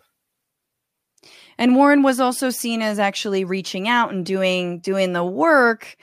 And Warren was also seen as actually reaching out and doing doing the work